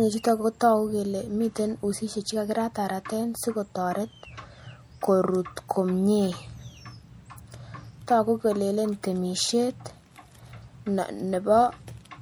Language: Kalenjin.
chuton kotoku kele miten usisiek chekakirataraten sikotoret korut komie, togu kolelen temisiet nebo